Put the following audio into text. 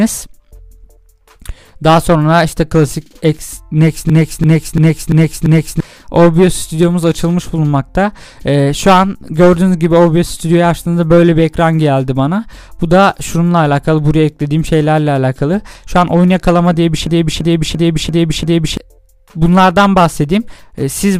Daha sonra işte klasik X, Next, OBS Studio'muz açılmış bulunmakta. Ee, şu an gördüğünüz gibi OBS Studio'yu açtığınızda böyle bir ekran geldi bana. Bu da şununla alakalı, buraya eklediğim şeylerle alakalı. Şu an oyun yakalama diye bir şey Bunlardan bahsedeyim. E, siz